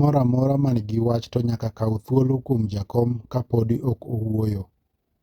moro amora manigi wach to nyaka kaw thuolo kuom jakom ka podi ok owuoyo.